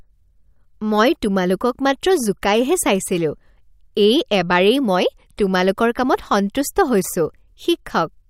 মই তোমালোকক মাত্ৰ জোকাইহে চাইছিলোঁ। এই এবাৰেই মই তোমালোকৰ কামত সন্তুষ্ট হৈছোঁ শিক্ষক